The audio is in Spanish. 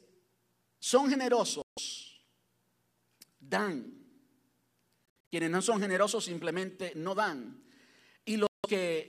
son generosos dan. Quienes no son generosos simplemente no dan. Y los que